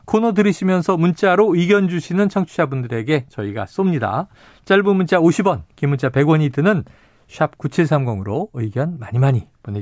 코너 들으시면서 문자로 의견 주시는 청취자분들에게 저희가 쏩니다. 짧은 문자 50원, 긴 문자 100원이 드는 샵 9730으로 의견 많이 많이